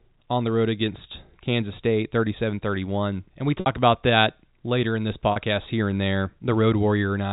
on the road against Kansas State 37 31. And we talk about that later in this podcast here and there, the Road Warrior and